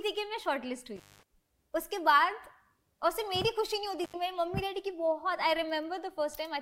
थी कि मैं शॉर्ट लिस्ट हुई उसके बाद और सिर्फ मेरी खुशी नहीं होती मेरी मम्मी डैडी की बहुत I remember the first time I